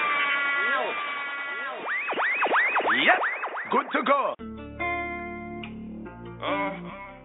No. No. Yep, good to go. Uh,